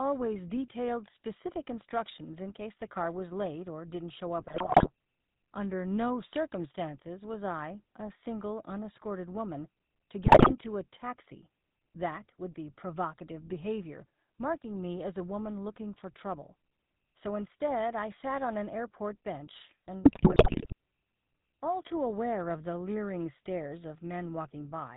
always detailed, specific instructions in case the car was late or didn't show up at all. Under no circumstances was I, a single, unescorted woman, to get into a taxi. That would be provocative behavior, marking me as a woman looking for trouble. So instead, I sat on an airport bench and waited. All too aware of the leering stares of men walking by,